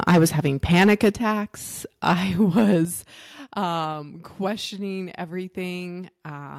I was having panic attacks. I was um, questioning everything. Um,